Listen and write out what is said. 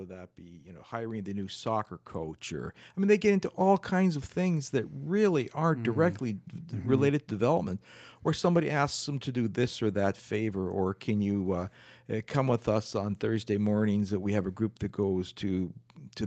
that be you know hiring the new soccer coach or I mean they get into all kinds of things that really are mm-hmm. directly mm-hmm. related to development, where somebody asks them to do this or that favor, or can you uh, eh, come with us on Thursday mornings that we have a group that goes to to